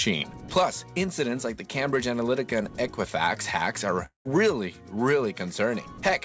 machine. Plus, incidents like the Cambridge Analytica and Equifax hacks are really, really concerning concerning. Heck,